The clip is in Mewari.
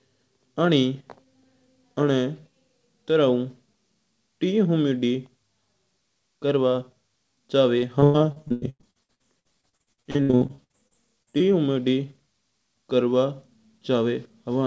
अण तणा हू डिह्यूमिडिफायर करवा चावा ह्वा ना इणु सही कोनी हुआ